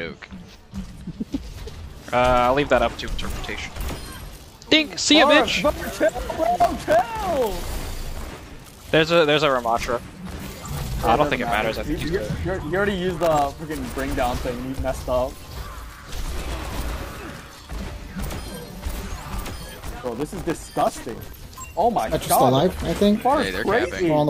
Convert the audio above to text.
joke. uh, I'll leave that up to interpretation. Dink! See ya, bitch! Bartel, there's a there's a Ramattra. I don't think it matter. matters. I think you, you, good. you already used the freaking bring down thing. You messed up. Bro, this is disgusting. Oh my That's I Just alive, I think. Far hey, they're crazy. capping. Go on the